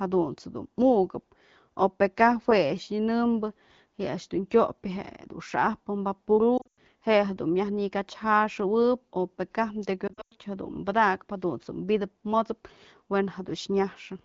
jadunt's jedun mukëp, o pë kaj jue a'ax nyënëmbë je a'ax dun tyopyë jedun xa'ajpë vaporu je'e jedun myaj në kyachjaxëwëb o pëkaj te'ek jyodotyë jadun padakëp jadunt's dun bi'itëp mot'sëp wën jedun nyajxë.